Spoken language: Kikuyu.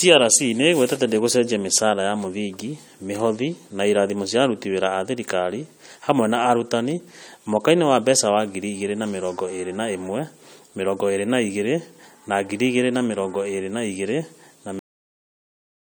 SRC nĩ ĩgwetete atĩ ndĩgũcenjia mĩcaara ya mũthingi, mĩhothi, na irathimo cia aruti wĩra a thirikari, hamwe na arutani, mwaka-inĩ wa mbeca wa ngiri igĩrĩ na mĩrongo ĩrĩ na ĩmwe mĩrongo ĩrĩ na igĩrĩ na ngiri igĩrĩ na mĩrongo ĩrĩ na igĩrĩ na